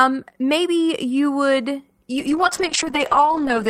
um, maybe you would you, you want to make sure they all know that